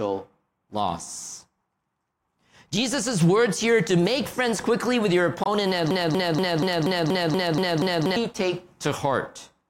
loss. Jesus' words here to make friends quickly with your opponent at take to heart.